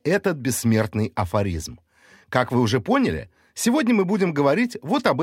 этот бессмертный афоризм. Как вы уже поняли, сегодня мы будем говорить вот об